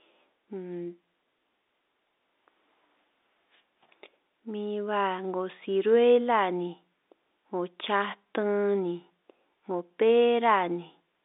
min ba 'ngo siruela ni, 'ngo chatan ni, 'ngo pera ni,